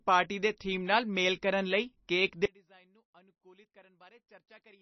party ਦੇ theme ਨਾਲ ਮੇਲ ਕਰਨ ਲਈ ਕੇਕ ਦੇ